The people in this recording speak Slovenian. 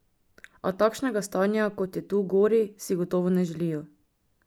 A takšnega stanja, kot je tu gori, si gotovo ne želijo.